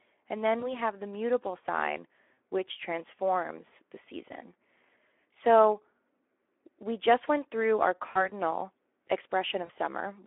And then have the mutable sign, which transforms the season. So we just went through our cardinal expression of summer,